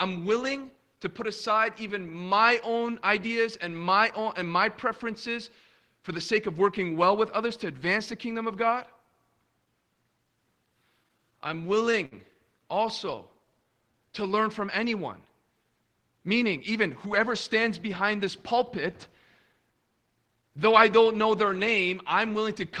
I'm willing to put aside even my own ideas and my own and my preferences for the sake of working well with others to advance the kingdom of God? I'm willing also to learn from anyone, meaning, even whoever stands behind this pulpit. Though I don't know their name, I'm willing to